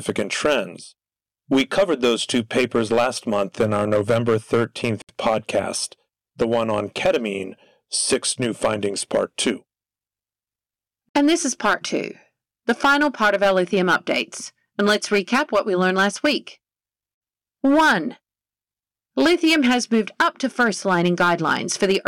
trends. We covered those two papers last month in our November 13th podcast, the one on ketamine, Six New Findings Part 2. And this is Part 2, the final part of our lithium updates. And let's recap what we learned last week. 1. Lithium has moved up to first line in guidelines for the